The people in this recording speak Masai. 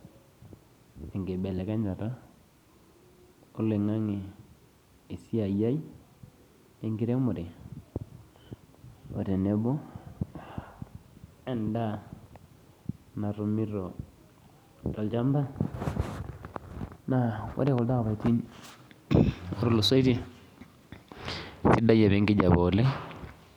enkibelekenyata oloingangi esiai aai enkiremore otenebo endaa natumito tolchamba na ore kuldo apatin otulusotie kesidai apa enkijape oleng